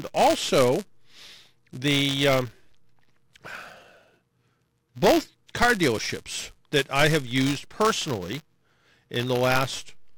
also, the um, both car dealerships that I have used personally in the last,